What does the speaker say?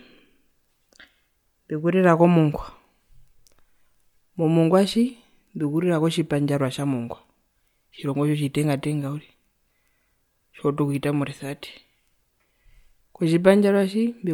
mbekurira komongua momongua tji mbekurira kotjipandjarua tja mongua otjirongo tjo tjitenga tenga uriri tjiwautu okuhita moresevate. Kotjipandjarua tji